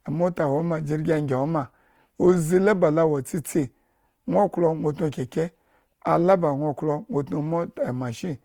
amota woma jirgi angye a woma, uzi la ba lo wo tsitsi, nwo klonwo tno keke ala aba nwo klo nwo tnu amota machine,